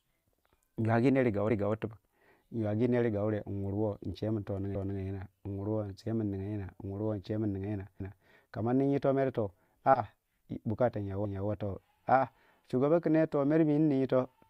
nyogi ner wu gauyre tibag nyogi ner wu gaure nwurwoo nche min ninga yiina nwurwoo nche min ninga yiina nwurwoo nchemin ninga yiina kama nin yiito mere toh pa bukata yauwa too a'a shugaba kin yee toh mere mi nnin yiito